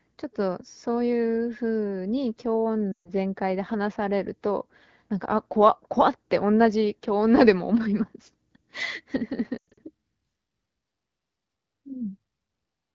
ちょっとそういうふうに強女全開で話されると、なんか、あ、怖っ、怖っって同じ強女でも思います。うん。